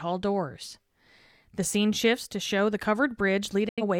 Hall doors. The scene shifts to show the covered bridge leading away